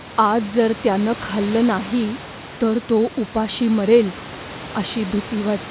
आज जर त्यानं खाल्लं नाही तर तो उपाशी मरेल अशी भीती वाटतेय